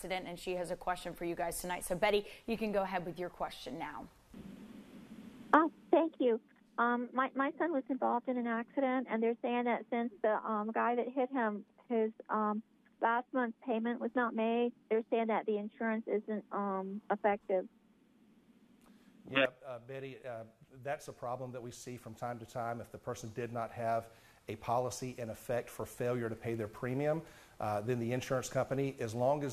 accident and she has a question for you guys tonight. So Betty, you can go ahead with your question now. Oh, thank you. Um, my, my son was involved in an accident and they're saying that since the um, guy that hit him, his um, last month's payment was not made, they're saying that the insurance isn't um, effective. Yeah, uh, Betty, uh, that's a problem that we see from time to time. If the person did not have a policy in effect for failure to pay their premium, uh, then the insurance company, as long as